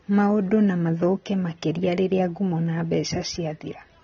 Maũndu na mathũke makĩria rĩrĩa ngumo na mbeca ciathira.